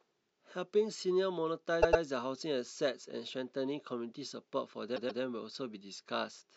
helping seniors monetise their housing assets and strengthening community support for them will also be discussed